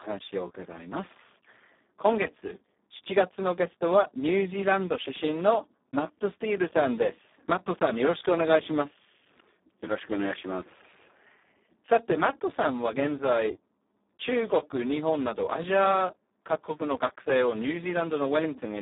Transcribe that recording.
話を伺います。今月7月のゲストはニュージーランド出身のマット・スティールさんです。マットさんよろしくお願いします。よろしくお願いします。さて、マットさんは現在中国、日本などアジア各国の学生をニュージーランドのウェリントンへ